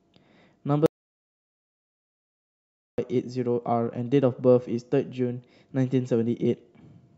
number five eight zero R and date of birth is third June nineteen seventy eight